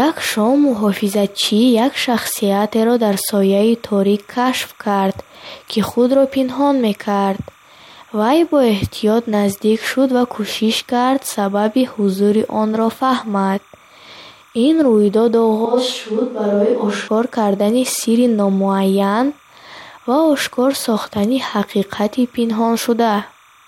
Як шом муҳофизатчӣ як шахсиятеро дар сояи торик кашф кард, ки худро пинҳон мекард. Вай бо эҳтиёт наздик шуд ва кӯшиш кард, сабаби ҳузури онро фаҳмад. Ин рӯйдод оғоз шуд барои ошкор кардани сирри номуаян ва ошкор сохтани ҳақиқати пинҳоншуда.